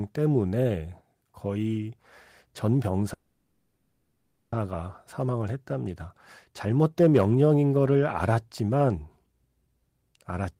때문에 거의 전 병사가 사망을 했답니다. 잘못된 명령인 거를 알았지만 알았지만